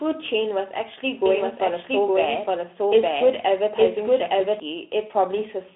food chain was actually going for the so bad it's good advertising strategy it probably